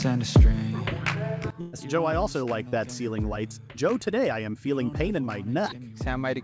and a string. Yes, Joe, I also like that ceiling lights. Joe, today I am feeling pain in my neck. Sam, I